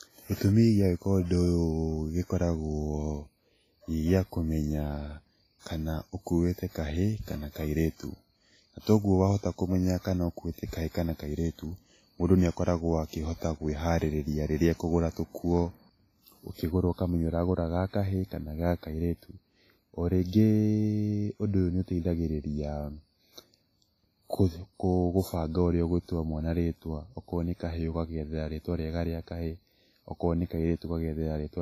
Gĩtumi gĩa gwĩka ũndũ ũyũ gĩkoragwo gĩ gĩa kũmenya kana ũkuĩte kahĩĩ kana kairĩtu, na kwoguo warĩkia kũmenya kana ũkuĩte kahĩĩ kana kairĩtu mũndũ nĩ akoragwo kwĩ harĩrĩria rĩrĩa akũgũra tũkuo, ũkĩgũra ũkamenya ũragũra ha kahĩĩ kana ga kairĩtu, o rĩngĩ ũndũ ũyũ nĩ ũteithagĩrĩria gũbanga ũrĩa ũgũtua mwana rĩtwa okorwo nĩ kahĩĩ ũgagethĩra rĩtwa rĩega rĩa kahĩĩ okorwo nĩ kairĩtu ũgagethera rĩtwa